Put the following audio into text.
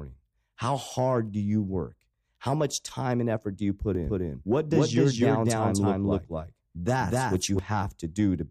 How hard do you work? How much time and effort do you put in? What does your downtime look like? That's what you have to do to